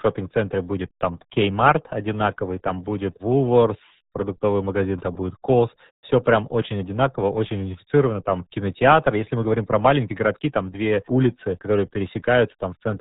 шопинг центре будет там Kmart одинаковый, там будет Woolworths, продуктовый магазин, там будет Coles. Все прям очень одинаково, очень унифицировано, там кинотеатр. Если мы говорим про маленькие городки, там две улицы, которые пересекаются, там в центре